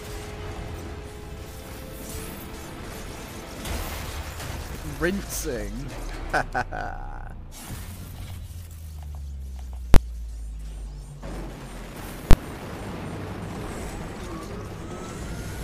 rinsing.